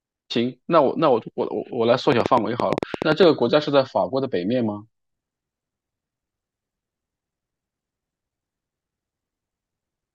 行，那我那我我我我来缩小范围好了。那这个国家是在法国的北面吗？